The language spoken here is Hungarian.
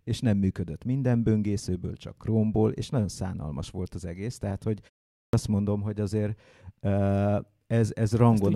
és nem működött minden böngészőből, csak krómból, és nagyon szánalmas volt az egész, tehát hogy, azt mondom, hogy azért uh, ez, ez rangon